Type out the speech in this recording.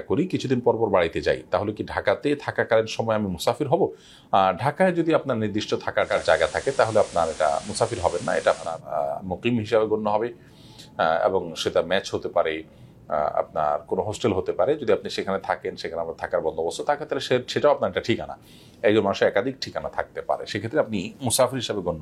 করি কিছুদিন পর পর বাড়িতে যাই তাহলে কি ঢাকাতে থাকাকালীন সময় আমি মুসাফির হব ঢাকায় যদি আপনার নির্দিষ্ট থাকার জায়গা থাকে তাহলে আপনার এটা মুসাফির হবেন না এটা আপনার মুকিম হিসাবে গণ্য হবে এবং সেটা ম্যাচ হতে পারে আপনার কোনো হোস্টেল হতে পারে যদি আপনি সেখানে থাকেন সেখানে আমরা থাকার বন্দোবস্ত থাকে তাহলে সে সেটাও আপনার একটা ঠিকানা একজন মানুষের একাধিক ঠিকানা থাকতে পারে সেক্ষেত্রে আপনি মুসাফির হিসাবে গণ্য